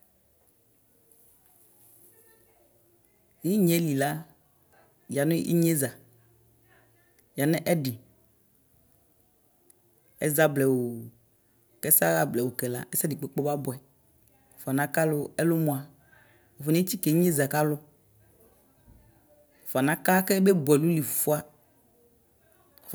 Inyeli la yanʋ inyeza yanɛ ɛdi, ɛza blewʋ kɛsɛ aɣa blewʋ kɛla ɛdi kpekpe ɔbabʋɛ, ɔfɔnaka kɛbebʋ ɛloli fʋfʋa